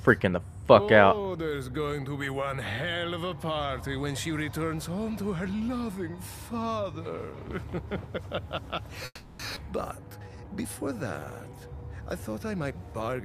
freaking the fuck oh, out. Oh, there's going to be one hell of a party when she returns home to her loving father. but before that, I thought I might bargain